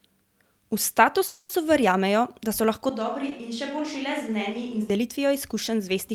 V Statusu verjamejo, da so lahko dobri in še boljši le z mnenji in delitvijo izkušenj zvestih